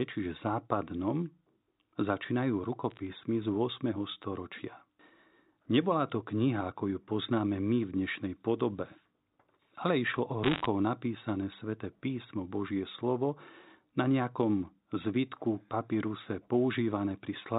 čiže západnom, začínajú rukopismi z 8. storočia. Nebola to kniha, ako ju poznáme my v dnešnej podobe, ale išlo o rukou napísané sväté písmo Božie slovo na nejakom zvitku papíruse používané pri